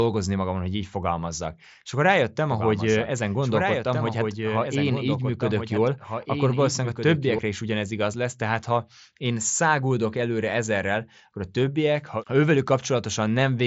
dolgozni magamon, hogy így fogalmazzak. És akkor rájöttem, ahogy ezen gondolkodtam, hogy hát ha én így működök jól, akkor valószínűleg a többiekre is ugyanez igaz lesz, tehát ha én száguldok előre ezerrel, akkor a többiek, ha ővelük kapcsolat folyamatosan nem